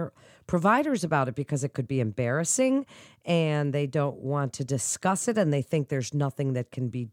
providers about it because it could be embarrassing and they don't want to discuss it and they think there's nothing that can be